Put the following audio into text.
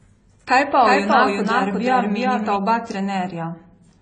Kaj pa o junaku derbija menita oba trenerja?